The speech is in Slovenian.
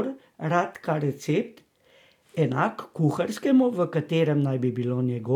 rad kar recept, enak kuharskemu, v katerem naj bi bilo njegovo